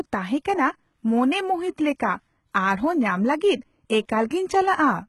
ᱛᱟᱦᱮᱸ ᱠᱟᱱᱟ ᱢᱚᱱᱮ ᱢᱩᱦᱤᱛ ᱞᱮᱠᱟ ! ᱟᱨᱦᱚᱸ ᱧᱟᱢ ᱞᱟᱹᱜᱤᱫ ᱮᱠᱟᱞ ᱜᱮᱧ ᱪᱟᱞᱟᱜᱼᱟ ᱾